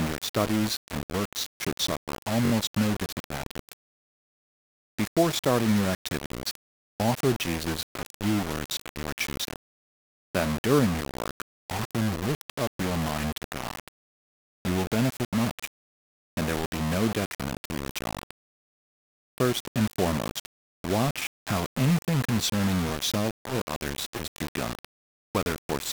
your studies and works should suffer almost no disadvantage. Before starting your activities, offer Jesus a few words of your choosing. Then, during your work, often lift up your mind to God. You will benefit much, and there will be no detriment to your job. First and foremost, watch how anything concerning yourself or others is begun, whether